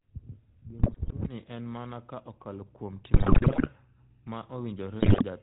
Geng'o tuoni en mana ka okalo kuom timo bero ma owinjore ne